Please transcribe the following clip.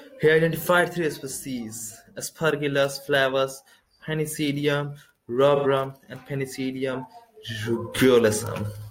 He identified three species - Aspergillus flavus, Penicillium rubrum and Penicillium rugulosum.